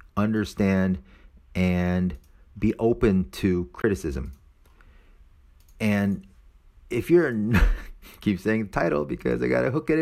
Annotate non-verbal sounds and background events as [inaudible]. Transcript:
understand, and be open to criticism. And if you're, [laughs] keep saying the title because I got to hook it